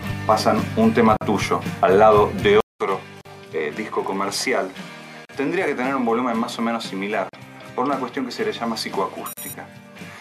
pasan un tema tuyo al lado de otro eh, disco comercial, tendría que tener un volumen más o menos similar, por una cuestión que se le llama psicoacústica.